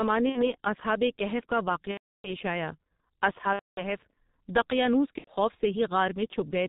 زمانے اصحاب کہف کا واقعہ پیش آیا اصحاب کہف دقیانوس کے خوف سے ہی غار میں چھپ گئے